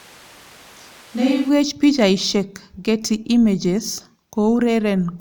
Ne ibwech pichaisyek, Getty Images" Koureren